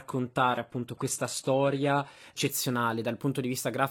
raccontare appunto questa storia eccezionale dal punto di vista grafico,